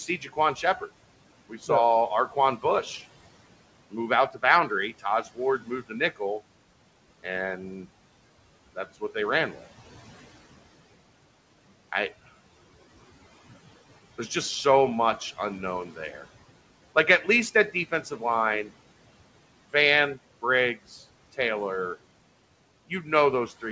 see Jaquan Shepard. We saw yeah. Arquon Bush move out to boundary. Taj Ward moved to nickel, and that's what they ran with. I there's just so much unknown there. Like at least at defensive line, Vann, Briggs, Taylor, you know those three